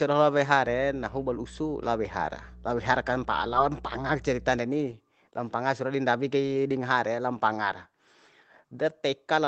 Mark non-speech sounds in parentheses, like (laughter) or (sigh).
sia doho lao weha re nahu bol usu lao weha ra lao wehar ka (hesitation) lao mpangak ceritan deni lao mpanga sura di ndawi kai di ngaha re lao mpanga ra de teka